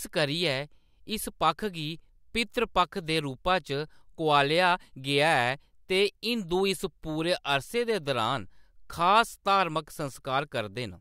करियै इस पक्ख गी पितृपक्ख दे रूपा च कोआलेआ गेआ ऐ ते हिंदू इस पूरे अरसे दे दुरान खास धार्मक संस्कार करदे न।